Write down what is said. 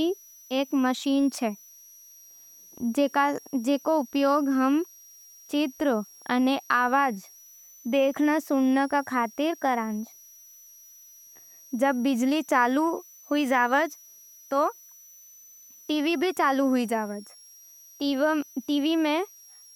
एक मशीन छे जिकरो उपयोग हम चित्र अने आवाज देखण-सुणण खातर करै। जब बिजली चालू हो जावे है, तो टीवी चालू हो जावे। टीवी में